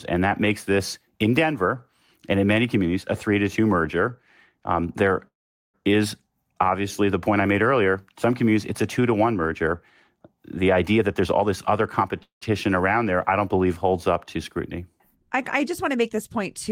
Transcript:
And that makes this in Denver and in many communities a three to two merger. Um, there is obviously the point I made earlier. Some communities, it's a two to one merger. The idea that there's all this other competition around there, I don't believe holds up to scrutiny. I, I just want to make this point too.